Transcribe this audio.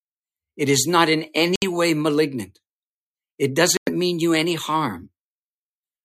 it is not in any way malignant. It doesn't mean you any harm,